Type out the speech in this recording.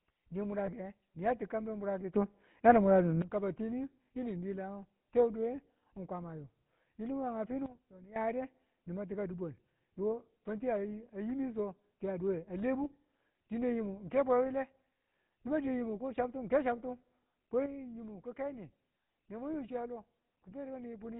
Di murake, niyatu kambe muraketu yani buradu ni kabateni yeni ni dela tewuduwe Kwamayu yinu we nga finu yoni yayade ni mwetika di̱bwal niko fantiya yimi so ti yaduwe alebu dine yimu ng keda wile niba dau yimu ko chabtu ng ke chabtu, yimu ki̱ kaini ne mwa yoshi we lo ki̱bedu ki̱ni buni